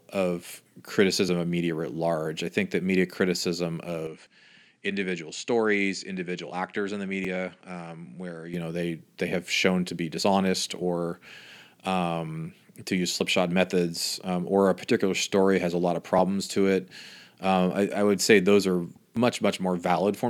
of criticism of media writ large. I think that media criticism of individual stories, individual actors in the media, um, where you know they they have shown to be dishonest or um, to use slipshod methods, um, or a particular story has a lot of problems to it. Um, I, I, would say those are much much more valid forms